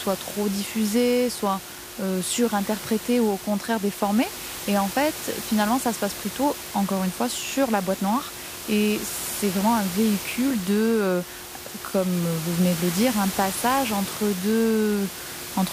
soit trop diffusée, soit surinterprétée ou au contraire déformée. Et en fait, finalement, ça se passe plutôt, encore une fois, sur la boîte noire. Et c'est vraiment un véhicule de, comme vous venez de le dire, un passage entre deux, entre